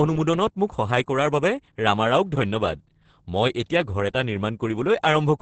অনুমোদনত মোক সহায় কৰাৰ বাবে ৰামাৰাওক ধন্যবাদ। মই এতিয়া ঘৰ এটা নিৰ্মাণ কৰিবলৈ আৰম্ভ